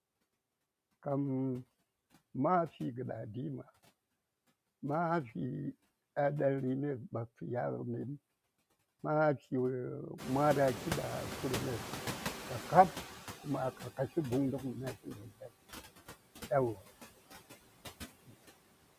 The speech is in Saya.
kam ma fi galadima, ma fi ɗanrimes ɓastə yan wo nyoli ma fi madaki ɗa kurumes kakab kuma a karkashi guŋdə gən mya fi la: gya gi aeyauwa